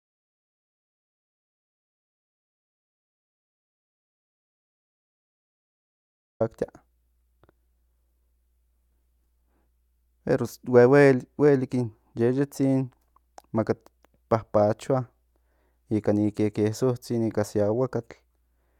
paktia pero huelik in yeyetzin maka tik papachoa ika ni quequesotzin ika se ahuakatl